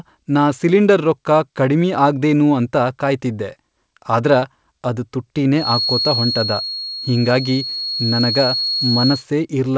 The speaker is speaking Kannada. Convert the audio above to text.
ನಾ ಸಿಲಿಂಡರ್ ರೊಕ್ಕಾ ಕಡಿಮಿ ಆಗ್ದೇನೂ ಅಂತ ಕಾಯ್ತಿದ್ದೆ ಆದ್ರ ಅದ್ ತುಟ್ಟಿನೇ ಆಗ್ಕೋತ ಹೊಂಟದ, ಹಿಂಗಾಗಿ ನನಗ ಮನಸ್ಸೇ